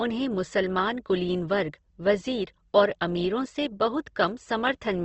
उन्हें मुसलमान कुलीन वर्ग, वज़ीर और अमीरों से बहुत कम समर्थन